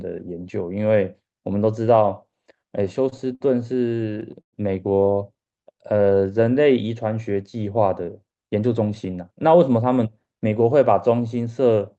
的研究，因为我们都知道，哎，休斯顿是美国呃人类遗传学计划的研究中心呐、那为什么他们美国会把中心设